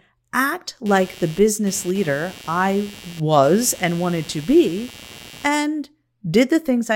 act like the business leader I was and wanted to be, and did the things I